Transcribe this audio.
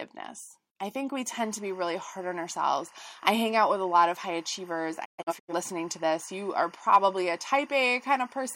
forgiveness. I think we tend to be really hard on ourselves. I hang out with a lot of high achievers. I know if you're listening to this, you are probably a type A kind of